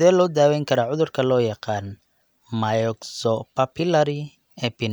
loo daweyn karaa cudurka loo yaqaan 'myxopapillary